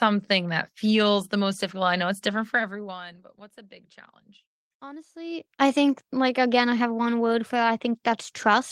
something that feels the most difficult? I know it's different for everyone, but what's a big challenge? Honestly, I think, like, again, I have one word for that. I think that's trust,